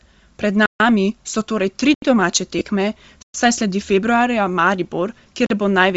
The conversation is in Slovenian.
Pred nami so torej tri domače tekme, saj sledi februarja Maribor, kjer bo